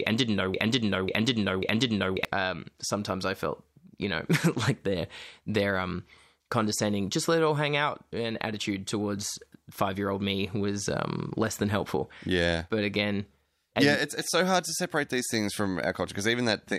Um, sometimes I felt, you know, like they're they're um, condescending, just let it all hang out. And attitude towards five year old me was um, less than helpful. Yeah. But again, yeah, it's, it's so hard to separate these things from our culture because even that th-